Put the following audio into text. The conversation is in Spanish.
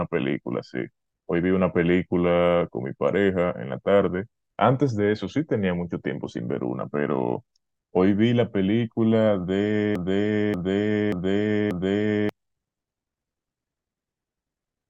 película, sí. Hoy vi una película con mi pareja en la tarde. Antes de eso sí tenía mucho tiempo sin ver una, pero hoy vi la película de